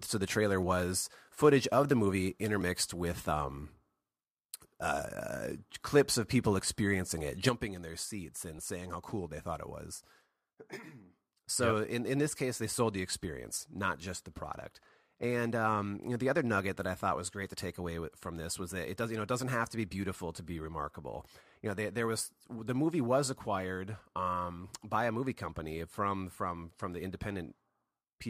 so the trailer was footage of the movie intermixed with um, uh, uh, clips of people experiencing it, jumping in their seats and saying how cool they thought it was so yep. in in this case, they sold the experience, not just the product. And um, you know, the other nugget that I thought was great to take away with, from this was that it does, you know, it doesn't have to be beautiful to be remarkable. You know, they, there was the movie was acquired um, by a movie company from from from the independent